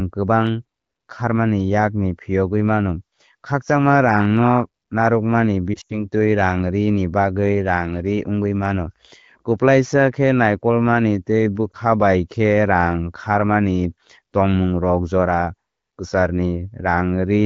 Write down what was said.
kwbang kharmani yakni phiyogwi mano. Khakchangma rang no narwkmani bisingtwi rangrini bagwi rangri wngwi mano. Kwplaisa khe naikolmani tei bwkha bai khe rang kharmani tongmungrok jora kwcharni rangrini